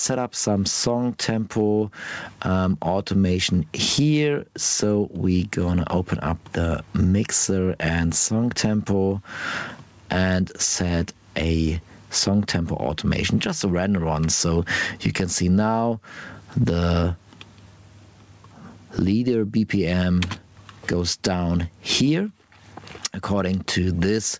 set up some song tempo um, automation here. So we're gonna open up the mixer and song tempo and set a song tempo automation, just a random one. So you can see now the leader BPM goes down here according to this